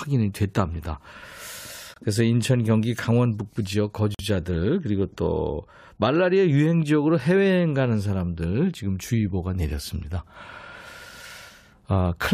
확인이 됐답니다. 그래서 인천, 경기, 강원 북부 지역 거주자들 그리고 또 말라리아 유행 지역으로 해외여행 가는 사람들 지금 주의보가 내렸습니다. 아,